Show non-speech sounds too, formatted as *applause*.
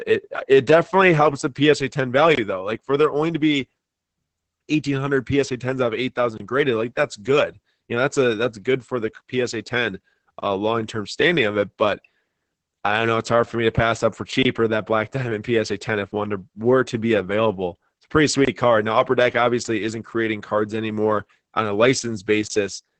it it definitely helps the PSA 10 value though. Like for there only to be 1,800 PSA 10s out of 8,000 graded, like that's good. You know, that's a that's good for the PSA 10 uh, long term standing of it. But I don't know. It's hard for me to pass up for cheaper that Black *laughs* Diamond PSA 10 if one to, were to be available. It's a pretty sweet card. Now, Upper Deck obviously isn't creating cards anymore on a license basis.